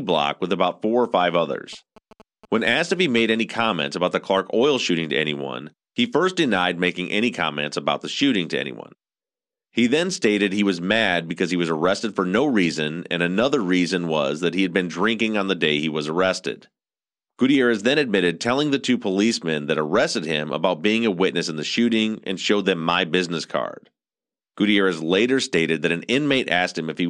Block with about four or five others. When asked if he made any comments about the Clark oil shooting to anyone, he first denied making any comments about the shooting to anyone. He then stated he was mad because he was arrested for no reason, and another reason was that he had been drinking on the day he was arrested. Gutierrez then admitted telling the two policemen that arrested him about being a witness in the shooting and showed them my business card. Gutierrez later stated that an inmate asked him if he